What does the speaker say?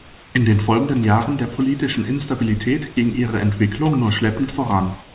In den folgenden Jahren der politischen Instabilität ging ihre Entwicklung nur schleppend voran.